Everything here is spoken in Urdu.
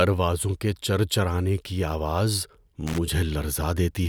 دروازوں کے چرچرانے کی آواز مجھے لرزا دیتی